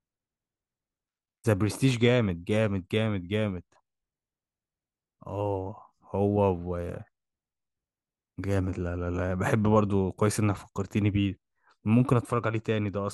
ذا برستيج جامد جامد جامد جامد اه هو جامد لا لا لا بحب برضو كويس انك فكرتني بيه ممكن اتفرج عليه تاني ده